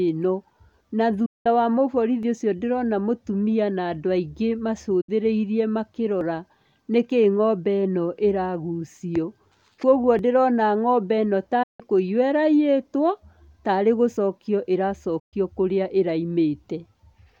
ĩno, na thutha wa mũborithi ũcio ndĩrona mũtumia na andũ aingĩ macũthĩrĩirie makĩrora nĩkĩĩ ng'ombe ĩno ĩragucio, kwoguo ndĩrona ng'ombe ĩno ta kũiywo ĩraiyĩtwo, ta arĩ gũcokio ĩracokio kũrĩa ĩraimĩte.